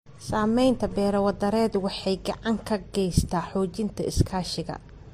Samaynta beero-wadareed waxay gacan ka geysataa xoojinta iskaashiga.